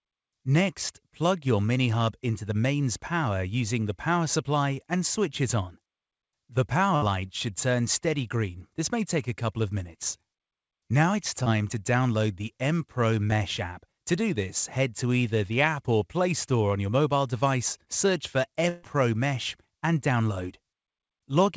Next, plug your MiniHub into the mains power using the power supply and switch it on. The power light should turn steady green. This may take a couple of minutes. Now it's time to download the MPro Mesh app. To do this, head to either the app or Play Store on your mobile device, search for MPro Mesh and download. Log